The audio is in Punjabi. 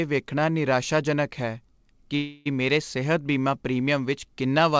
ਵੇਖਣਾ ਨਿਰਾਸ਼ਾਜਨਕ ਹੈ ਕਿ ਮੇਰੇ ਸਿਹਤ ਬੀਮਾ ਪ੍ਰੀਮੀਅਮ ਵਿੱਚ ਕਿੰਨਾ